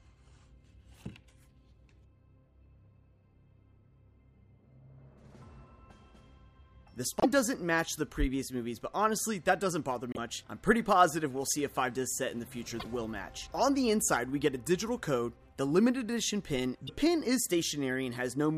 The spine doesn't match the previous movies, but honestly, that doesn't bother me much. I'm pretty positive we'll see a 5 disc set in the future that will match. On the inside, we get a digital code, the limited edition pin. The pin is stationary and has no